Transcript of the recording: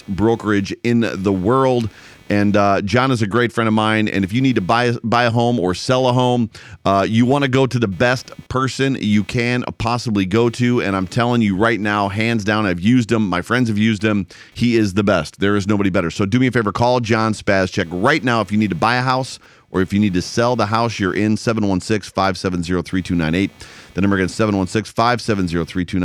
brokerage in the world. And uh, John is a great friend of mine. And if you need to buy buy a home or sell a home, uh, you want to go to the best person you can possibly go to. And I'm telling you right now, hands down, I've used him. My friends have used him. He is the best. There is nobody better. So do me a favor, call John Spazcheck right now if you need to buy a house or if you need to sell the house you're in, 716 570 3298. The number again, 716 570 3298.